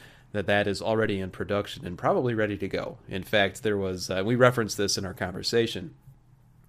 that that is already in production and probably ready to go. In fact, there was uh, we referenced this in our conversation.